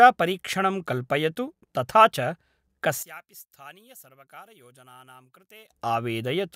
गृहऊर्जापरीक्षणं कल्पयतु तथा च कस्यापि स्थानीयसर्वकारयोजनानां कृते आवेदयतु।